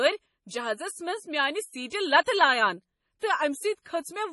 جہازس منٛز میانِہ سیٹہ لتہٕ لایان تہٕ امِہ سۭتۍ کھٔژ مےٚ